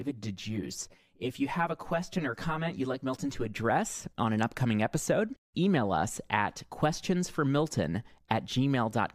David DeJuice. If you have a question or comment you'd like Milton to address on an upcoming episode, email us at questionsformilton at gmail.com.